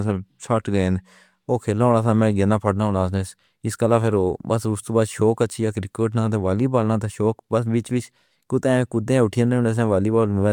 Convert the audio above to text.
چھیٹھ گیند او کھیڈ رہیا تھا۔ میں گیند پھاڑنا ایس کلا پھر بس اوہ وقت شوق ہے کرکٹ ناتھ والی۔ بولنا تاں شوق بس وچ وچ کتے کُدے اٹھے نا والی بال والے